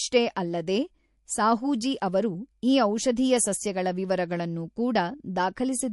ಇದಿಷ್ಟೇ ಅಲ್ಲದೆ ಸಾಹೂಜೀ ಅವರು ಈ ಔಷಧೀಯ ಸಸ್ಯಗಳ ವಿವರಗಳನ್ನು ಕೂಡ ದಾಖಲಿಸಿದ್ದಾರೆ.